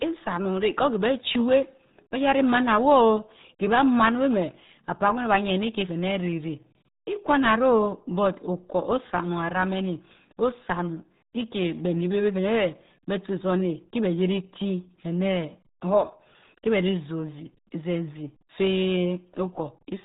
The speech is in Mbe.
isanun reh because keh beh chie well, behrahrii maana wehoo keh ben maan weh meh, apaagwen oba yierch Iniken teh neh erehreh. Thewana neho but Okor Osa onun aram enii. Osa onun kiikeh beh ni beh Felinen, ben tai ison neh, kii ben sie jii ti eneh huh! ken ben jii zio ozi, zenzii Feh benkor